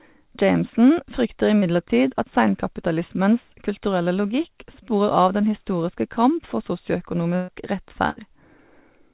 Jameson frykter imidlertid at seinkapitalismens kulturelle logikk sporer av den historiske kamp for sosioøkonomisk rettferd.